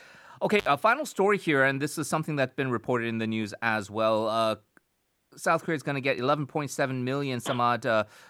Okay, a final story here, and this is something that's been reported in the news as well. Uh, South Korea is going to get 11.7 million, some odd, uh,